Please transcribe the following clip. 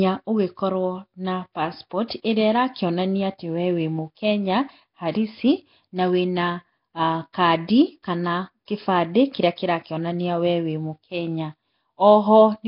ũgĩkorwo na passport ĩrĩa ĩrakĩonania ĩrĩa ĩrakĩonania atĩ we wĩ mũkenya halisi na wĩna kandi kana kĩbande kĩrĩa kĩrakĩonania we wĩ mũkenya. O ho